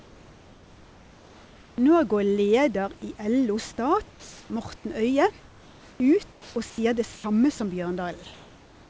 Nå går leder i LO Stat , Morten Øye, ut og sier det samme som Bjørndalen.